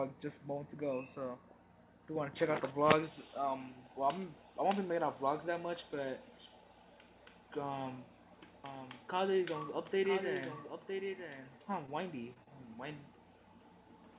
just moments ago, so if you want to check out the vlogs, um, well, I'm, I won't be making out vlogs that much, but, um, Cause was updated and I'm windy. I'm windy.